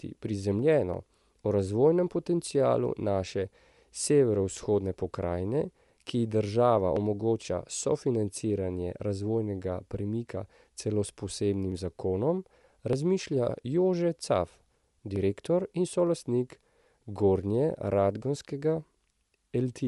prizemljeno o razvojnem potencialu naše severovzhodne pokrajine, ki ji država omogoča sofinanciranje razvojnega premika celo s posebnim zakonom, razmišlja Jože Caf, direktor in solastnik gornjeradgonskega Eltija.